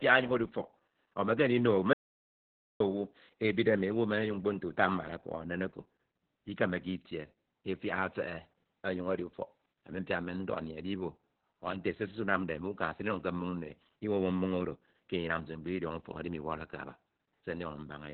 onyin edifọk mekeme ndio owu efiak otu ko efehe onyoñ edi ufọk ebi emi owu emen onyoñ mkpo nte utambara ọ enen ikem eke etie efiak efehe onyoñ edi ufọk ami mfiak mmen ndọhọ ndinyend mbọk fiak dibo ọ ntr se sir unamde mi ukan sin inuñ ke mmoñ no e onwoñ, inwowoñ mmoñ oro, ke enye edinam nse mkpo, ididiọñọ ufọk oro imiwọrọke aba se ndiọñọde mbaña